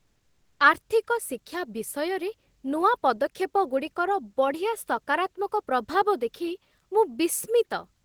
ଆର୍ଥିକ ଶିକ୍ଷା ବିଷୟରେ ନୂଆ ପଦକ୍ଷେପଗୁଡ଼ିକର ବଢ଼ିଆ ସକାରାତ୍ମକ ପ୍ରଭାବ ଦେଖି ମୁଁ ବିସ୍ମିତ।